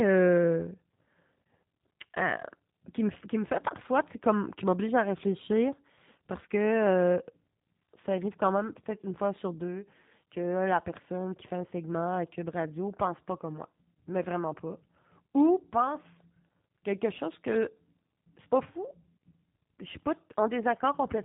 euh, euh, qui me fait parfois, c'est comme qui m'oblige à réfléchir parce que ça arrive quand même peut-être une fois sur deux que la personne qui fait un segment à Cube Radio pense pas comme moi, mais vraiment pas, ou pense quelque chose que c'est pas fou, je suis pas en désaccord complètement,